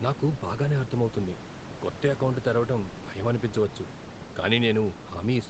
నాకు బాగానే అర్థమవుతుంది. కొత్త ఎకౌంటు తెరవడం భయం అనిపించవచ్చు, కానీ నేను హామీ